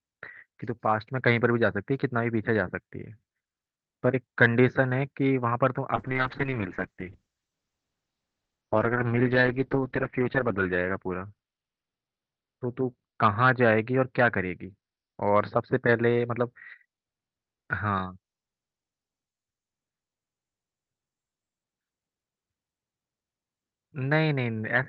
कि तू पास्ट में कहीं पर भी जा सकती है कितना भी पीछे जा सकती है पर एक कंडीशन है कि वहां पर तुम अपने आप से नहीं मिल सकती और अगर मिल जाएगी तो तेरा फ्यूचर बदल जाएगा पूरा तो तू कहाँ जाएगी और क्या करेगी और सबसे पहले मतलब हाँ नहीं नहीं नहीं, ऐसे